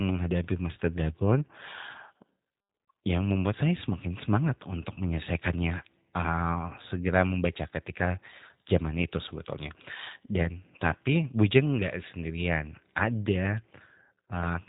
menghadapi Master Dragon yang membuat saya semakin semangat untuk menyelesaikannya uh, segera membaca ketika zaman itu sebetulnya. Dan tapi Bujang nggak sendirian. Ada uh,